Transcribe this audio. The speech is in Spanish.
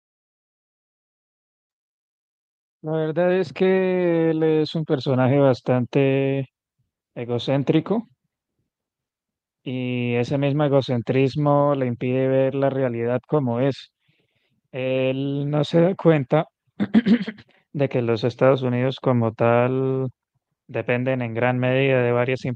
La verdad es que él es un personaje bastante egocéntrico y ese mismo egocentrismo le impide ver la realidad como es. Él no se da cuenta de que los Estados Unidos como tal dependen en gran medida de varias